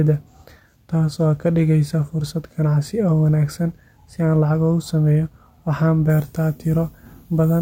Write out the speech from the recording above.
dibaddaba, taas oo ka dhigaysa fursad ganacsi oo wanaagsan. Si aan lacag uga sameeyo, waxaan beertaa tiro badan